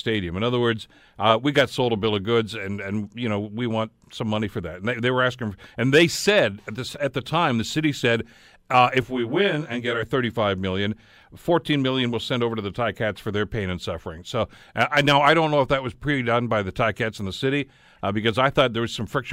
stadium. In other words, uh, we got sold a bill of goods, and, and you know we want some money for that. And they, they were asking, and they said at this at the time, the city said uh, if we win and get our 35 million, 14 million we'll send over to the Ticats for their pain and suffering. So uh, I now I don't know if that was pre-done by the Ticats in the city uh, because I thought there was some friction